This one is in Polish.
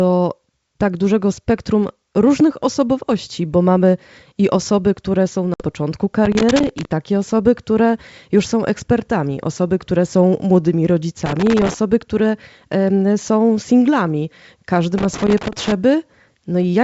do tak dużego spektrum różnych osobowości, bo mamy i osoby, które są na początku kariery, i takie osoby, które już są ekspertami, osoby, które są młodymi rodzicami, i osoby, które są singlami. Każdy ma swoje potrzeby. No i jak